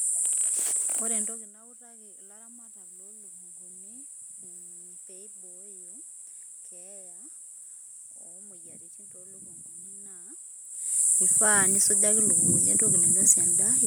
ore entoki nautaki, ilaramata lo lukunguni, mm peiboyo keya omoyiaritin tolukunguni na, ifaa nisujaki ilikunguni entoki nainosie endaa,